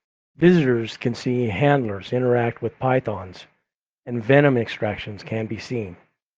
Visitors can see handlers interact with pythons, and venom extractions can be seen.